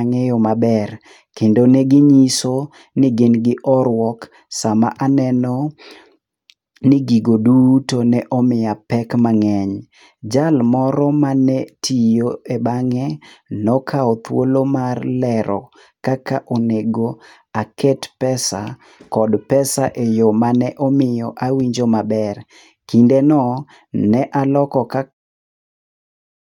ang'eyo maber. kendo ne ging'iso ni gin gi horuok sama aneno ni gigo duto ne omiya pek mang'eny. Jal moro ma ne tiyo e bang'e nokawo thuolo mar lero kaka onego aket pesa kod pesa e yo mane omiyo awinjo maber. Kindeno, ne aloko kaka ne aneno